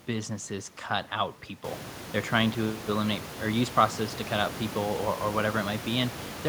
businesses cut out people. They're trying to eliminate or use process to cut out people or, or whatever it might be. And